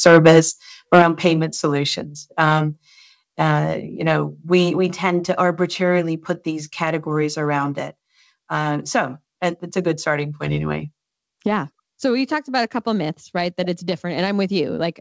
service around payment solutions. Um, uh, you know, we we tend to arbitrarily put these categories around it. Um, so it's a good starting point, anyway. Yeah. So you talked about a couple myths, right? That it's different, and I'm with you. Like